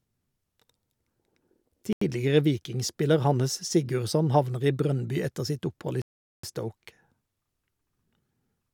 Tidligere Viking-spiller Hannes Sigurdsson havner i Brøndby etter sitt opphold i Stoke.